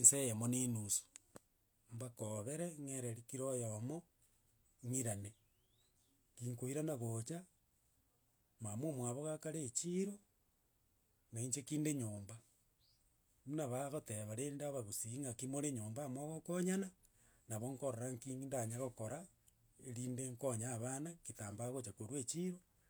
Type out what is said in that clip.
ensa eyemo na enusu, mbakobere ng'ereri kira oyomo, ng'irane. Ginkoirana gocha, mama omwabo gakare echiro, na inche kinde nyomba, buna bagoteba rende abagusii ng'aki more nyomba mogokonyana, nabo nkorora nki ndanya gokora erinde nkonye abana, kitambo agocha korwa echiro,